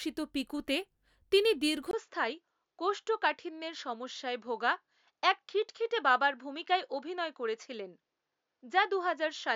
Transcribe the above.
'পিকু'তে তিনি দীর্ঘস্থায়ী কোষ্ঠকাঠিন্যের সমস্যায় ভোগা এক খিটখিটে বাবার ভূমিকায় অভিনয় করেছিলেন, যা দুহাজার